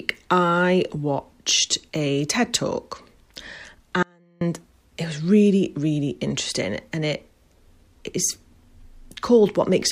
I watched a TED talk and it was really, really interesting and it is called What Makes